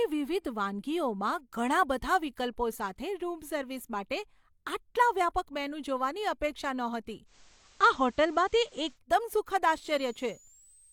વિવિધ વાનગીઓમાં ઘણા બધા વિકલ્પો સાથે રૂમ સર્વિસ માટે આટલા વ્યાપક મેનૂ જોવાની અપેક્ષા નહોતી. આ હોટલમાં તે એકદમ સુખદ આશ્ચર્ય છે!